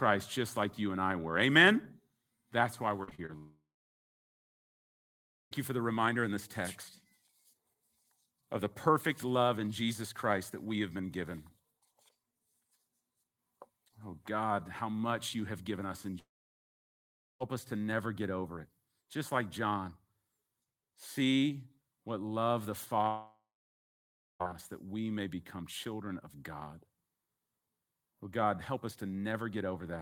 Christ just like you and I were. Amen. That's why we're here. you for the reminder in this text of the perfect love in Jesus Christ that we have been given. Oh God, how much you have given us in Help us to never get over it. Just like John, see what love the Father us that we may become children of God. Well, oh, God, help us to never get over that